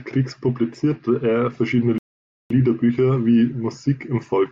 Weltkriegs publizierte er verschiedene Liederbücher, wie "Musik im Volk.